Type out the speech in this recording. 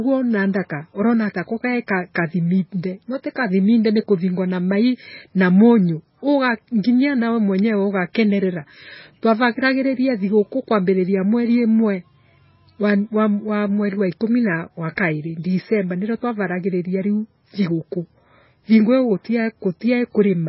uguo na ndaka urona nitako gai kathiminde. no tokathiminde nikuthingwa na mai na munyu uka nginya anawe mwenyewe ugakenerera. twararagiriria thiguku kwambiriria mweri imwe wa wa mweri ikumi ino wa kairi. disemba nirio twaroragiriria riu thiguku vingu io gutiai kurima